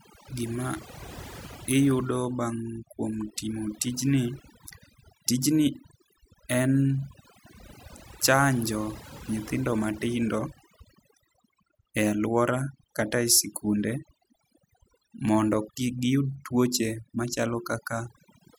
Gi ma iyudo bang' kuom timo tij ni , tijni en chanjo nyithindo ma tindo e aluora kata e sikunde mondo kik gi yud tuoche machalo kaka